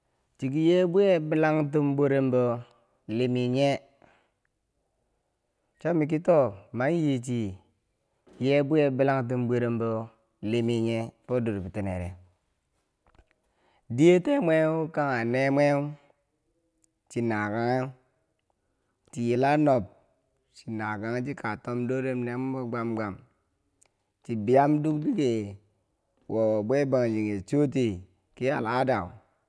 Chiki yebwiye bilangtum bworembo liminye? cho mikito man yichi yebwiye bilangtum bworembo liminye fo dor bitinere, diye tee mwee kanghe ne mwe, chii na kangheu chi yila nob chi kangheu chi katomdorem nee mweem bo gwam gwam chi biyam dukdige wo bwe bangjinghe choti ki al'adau